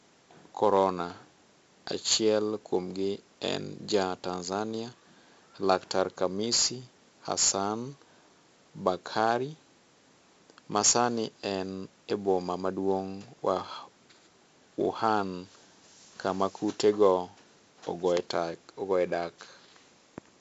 korona, achiel kuomgi en ja Tanzania, laktar Khamisi Hassan Bakari, ma sani en eboma maduong' Wuhan kama kute go ogoe dak.